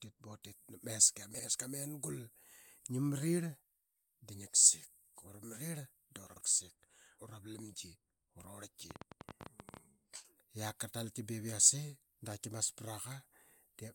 utit nap. a eska i ama enagul. Ngi mrirl da ngi kasik ura mrirl da ura kasik. ura vlamgi dap kua ura orlki. Yak katalki ba iv yase da qaki mas pra qa diip